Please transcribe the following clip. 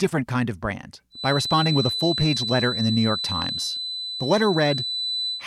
different kind of brand by responding with a full page letter in the New York Times. The letter read